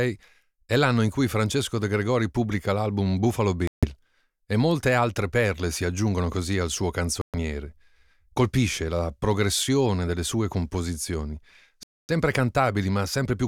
è l'anno in cui Francesco De Gregori pubblica l'album Buffalo Bill e molte altre perle si aggiungono così al suo canzoniere. Colpisce la progressione delle sue composizioni, sempre cantabili ma sempre più